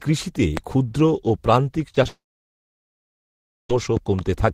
কৃষিতে ক্ষুদ্র ও প্রান্তিক চাষিদের ক্রমশ কমতে থাকে